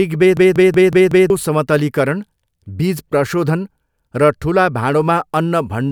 ऋग्वेदमा समतलीकरण, बिज प्रशोधन र ठुला भाँडोमा अन्न